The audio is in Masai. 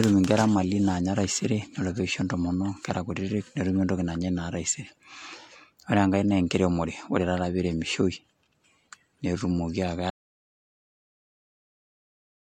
ore peeisho ntomonok nkera kutitik, netumi entoki nanyae naa. Taisere ore enkae naa enkiremore ore taata pee iremishoi neeku keetae